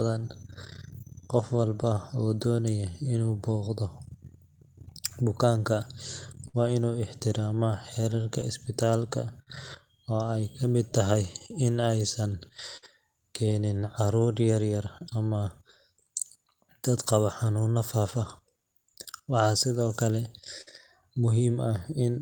badan. Qof walba oo doonaya inuu booqdo bukaan waa inuu ixtiraamaa xeerarka isbitaalka, oo ay ka mid tahay in aysan keenin caruur yar yar ama dad qaba xanuunno faafa. Waxaa sidoo kale muhiim ah in